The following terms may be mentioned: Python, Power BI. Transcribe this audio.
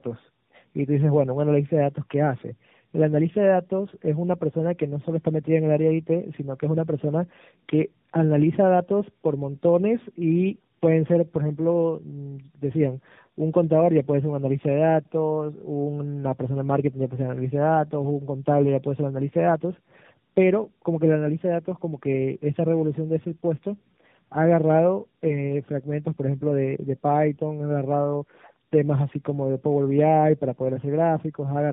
datos. Y tú dices, bueno, un analista de datos, ¿qué hace? El analista de datos es una persona que no solo está metida en el área de IT, sino que es una persona que analiza datos por montones y pueden ser, por ejemplo, mm, decían, un contador ya puede ser un analista de datos, una persona de marketing ya puede ser analista de datos, un contable ya puede ser analista de datos, pero como que el analista de datos, como que esa revolución de ese puesto ha agarrado eh, fragmentos, por ejemplo, de, de Python, ha agarrado temas así como de Power BI para poder hacer gráficos, ha